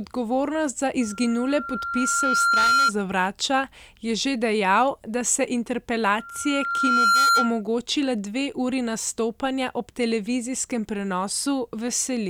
odgovornost za izginule podpise vztrajno zavrača, je že dejal, da se interpelacije, ki mu bo omogočila dve uri nastopanja ob televizijskem prenosu, veseli.